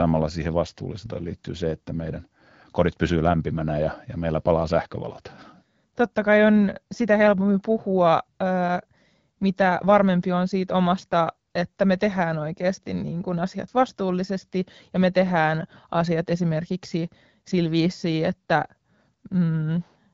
samalla siihen vastuullisuuteen liittyy se, että meidän kodit pysyy lämpimänä ja, ja meillä palaa sähkövalot. Totta kai on sitä helpompi puhua, mitä varmempi on siitä omasta että me tehdään oikeasti niin kuin asiat vastuullisesti ja me tehdään asiat esimerkiksi sillä että mm,